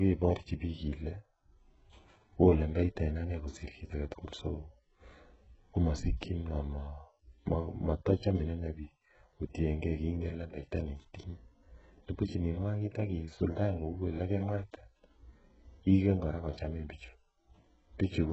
keparchi piik ile oo lembechta en ane kosir kiit age tugul komasikchin ama tachamin ine piik kotiny gei kiingen lembechta neitinye. Nepuch inimwa kiit ak isuldaen kou ole kenwaite igen kora kochamin